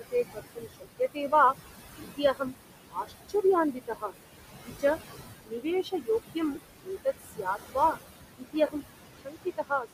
कृते कर्तुं शक्यते वा इति अहम् आश्चर्यान्वितः, अपि च निवेशयोग्यम् एतत् स्याद् वा इति अहं शङ्कितः